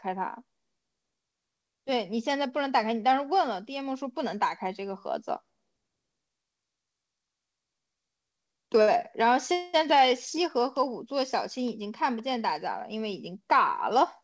开它。对，你现在不能打开，你当时问了，DM 说不能打开这个盒子。对，然后现在西河和五座小青已经看不见大家了，因为已经嘎了，